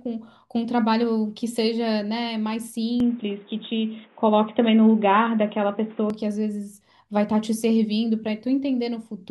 com, com um trabalho que seja, né, mais simples, que te coloque também no lugar daquela pessoa que às vezes vai estar te servindo para tu entender no